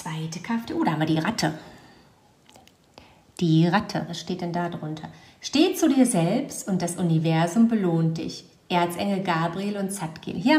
zweite Karte. Oh, da haben wir die Ratte. Die Ratte, was steht denn da drunter? Steh zu dir selbst und das Universum belohnt dich. Erzengel Gabriel und Zadkiel. Hier haben